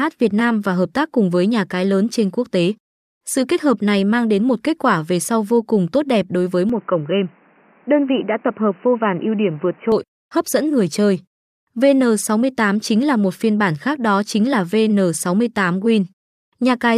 Việt Nam và hợp tác cùng với nhà cái lớn trên quốc tế. Sự kết hợp này mang đến một kết quả về sau vô cùng tốt đẹp đối với một cổng game. Đơn vị đã tập hợp vô vàn ưu điểm vượt trội, hấp dẫn người chơi. VN68 chính là một phiên bản khác đó chính là VN68 Win. Nhà cái